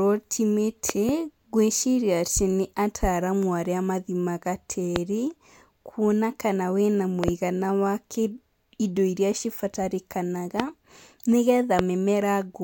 ti mĩtĩ, ngwĩciria atĩ nĩ ataramu arĩa mathimaga tĩri, kuona kana wĩna mũigana wa kĩ indo iria cibatarĩkanaga, nĩgetha mĩmera